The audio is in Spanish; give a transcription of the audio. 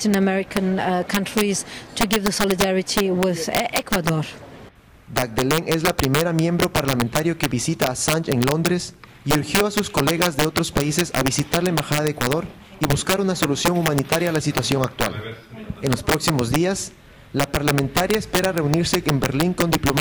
American uh, countries, to give the solidarity with e-, Ecuador. Dagdelen es la primera miembro parlamentario que visita a Assange en Londres y urgió a sus colegas de otros países a visitar la Embajada de Ecuador y buscar una solución humanitaria a la situación actual. En los próximos días, la parlamentaria espera reunirse en Berlín con